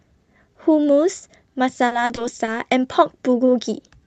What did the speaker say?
Hummus Masala Dosa and Pork Bulgogi